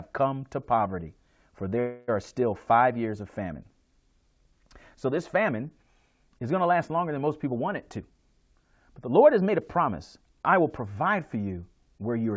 come to poverty. For there are still five years of famine. So this famine is going to last longer than most people want it to. But the Lord has made a promise I will provide for you where you are